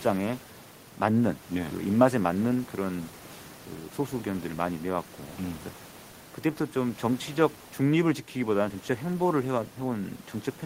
입장에 맞는 예. 그 입맛에 맞는 그런 그 소수 의견들을 많이 내왔고 음. 그래서 그때부터 좀 정치적 중립을 지키기보다는 정치적 행보를 해온 정치적